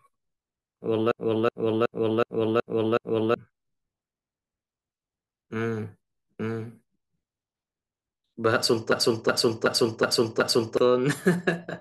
والله مم، مم. بهاء سلطان سلطان